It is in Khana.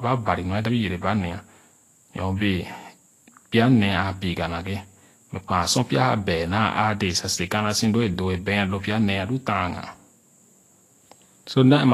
mɛ kpaa sor pya aabɛɛ naa aa dee sere kaana so wɛɛ doo e been ale lo pya nee alu tanga so m na ɛnma